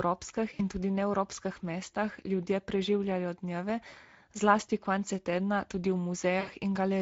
evropskih in tudi neevropskih mestih ljudje preživljajo dneve, zlasti konce tedna tudi v muzejih in